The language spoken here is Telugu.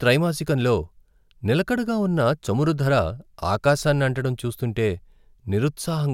త్రైమాసికంలో నిలకడగా ఉన్న చమురు ధర ఆకాశాన్నంటడం చూస్తుంటే నిరుత్సాహంగా